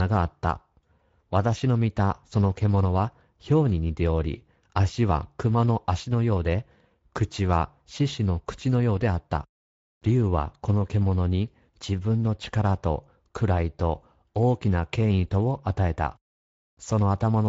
名があった私の見たその獣は、豹に似ており、足は熊の足のようで、口は獅子の口のようであった。竜はこの獣に自分の力と位と大きな権威とを与えた。その頭の